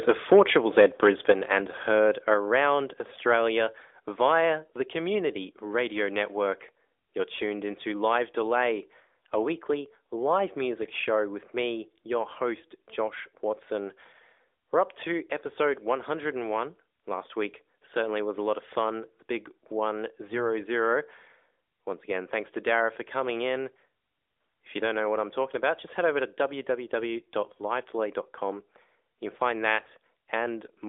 of 4 Z Brisbane and heard around Australia via the Community Radio Network. You're tuned into Live Delay, a weekly live music show with me, your host, Josh Watson. We're up to episode 101. Last week certainly was a lot of fun, the big 100. Once again, thanks to Dara for coming in. If you don't know what I'm talking about, just head over to www.livedelay.com you will find that and